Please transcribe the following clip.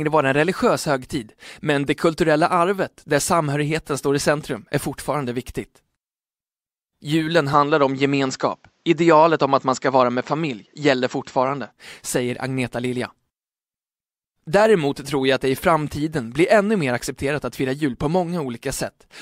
vara en religiös högtid, men det kulturella arvet där samhörigheten står i centrum är fortfarande viktigt. Julen handlar om gemenskap. Idealet om att man ska vara med familj gäller fortfarande, säger Agneta Lilja. Däremot tror jag att det i framtiden blir ännu mer accepterat att fira jul på många olika sätt,